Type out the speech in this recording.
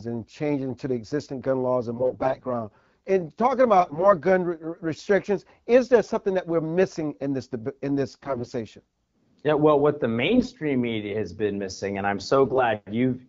and changing to the existing gun laws and more background. And talking about more gun re- restrictions, is there something that we're missing in this deb- in this conversation? Yeah, well, what the mainstream media has been missing, and I'm so glad you've